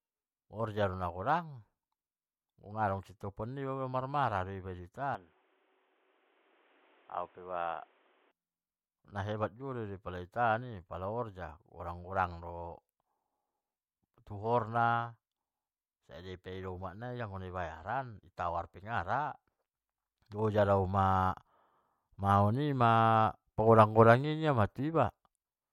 horja do nagodang, nadong sitokohon niba marmara do iba i kan, akka nahebat juo do pernikahan i pala horja, godang-godang tuhor na, sadia ni umak nai okkon dibayaran, di tawar pe nara, loja do iba pagodang-godang i nia ma tu iba,